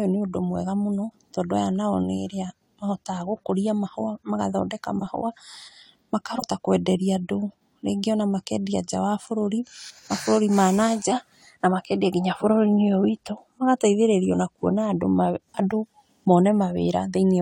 ũyũ nĩ ũndũ mwega mũno, tondũ aya nĩ arĩa mahotaga gũkũria mahua, magathondeka mahua, makahota kwenderia andũ, rĩngĩ ona makendia nja wa bũrũri, mabũrũri ma na nja na makendia nginya bũrũri-inĩ ũyũ witũ, magateithĩrĩria andũ mone mawĩra